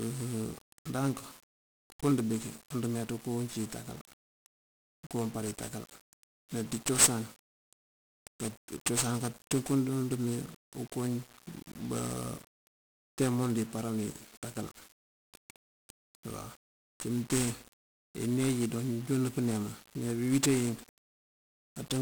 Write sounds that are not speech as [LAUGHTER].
Ndank und bënki und meet koo unci wí takal ko umpar wí takal meeţí cosan [HESITATION] kanţënkund te ime ukowi batemund paran wí takal. Uncí mënten ineej joonjund pëneem mee bí iwitee ink aţënk